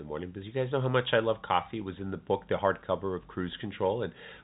the morning because you guys know how much I love coffee. It was in the book, the hardcover of Cruise Control. And